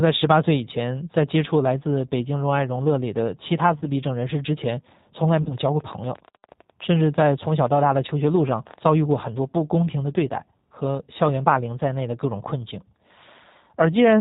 在十八岁以前，在接触来自北京融爱融乐里的其他自闭症人士之前，从来没交过朋友，甚至在从小到大的求学路上，遭遇过很多不公平的对待和校园霸凌在内的各种困境。而既然